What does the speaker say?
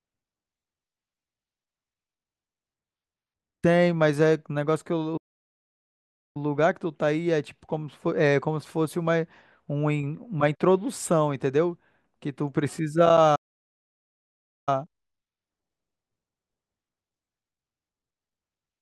Tem, mas é o negócio que o o lugar que tu tá aí é tipo como se, fo- é, como se fosse uma, um in- uma introdução, entendeu? Que tu precisa.